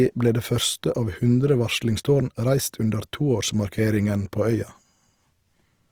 ble det første av 100 varslingstårn reist under toårsmarkeringen på øya.